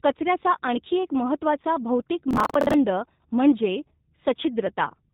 कचऱ्याचा आणखी एक महत्वाचा भौतिक मापदंड म्हणजे सछिद्रता.